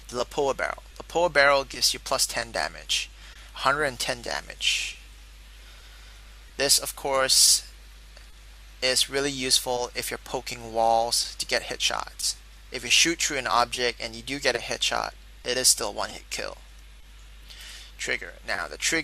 The Lapua Barrel. Lapua Barrel gives you plus 10 damage, 110 damage. This, of course, is really useful if you're poking walls to get hit shots. If you shoot through an object and you do get a headshot, it is still one hit kill. Trigger. Now the